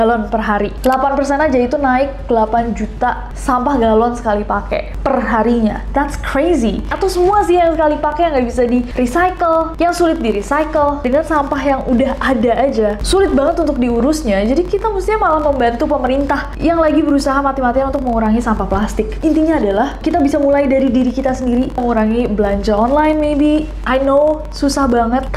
galon per hari. 8% aja itu naik 8 juta sampah galon sekali pakai per harinya. That's crazy. Atau semua sih yang sekali pakai yang nggak bisa di recycle, yang sulit di recycle dengan sampah yang udah ada aja. Sulit banget untuk diurusnya. Jadi kita mestinya malah membantu pemerintah yang lagi berusaha mati-matian untuk mengurangi sampah plastik. Intinya adalah kita bisa mulai dari diri kita sendiri mengurangi belanja online maybe. I know susah banget,